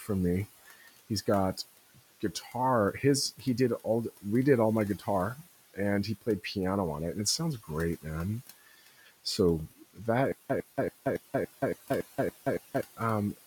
from me. He's got guitar. His he did all redid all my guitar, and he played piano on it, and it sounds great, man. So that um,